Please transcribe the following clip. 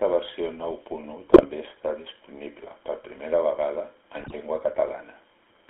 versió nou punt u també està disponible, per primera vegada, en llengua catalana.